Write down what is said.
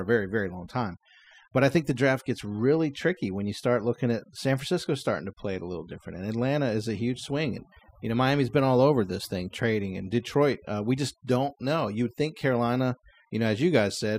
a very very long time. But I think the draft gets really tricky when you start looking at San Francisco starting to play it a little different, and Atlanta is a huge swing, and you know Miami's been all over this thing trading, and Detroit. Uh, we just don't know. You'd think Carolina, you know, as you guys said,